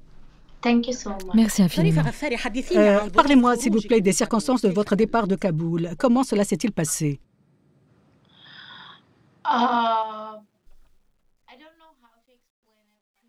Merci infiniment. Euh, parlez-moi, s'il vous plaît, des circonstances de votre départ de Kaboul. Comment cela s'est-il passé Uh, Je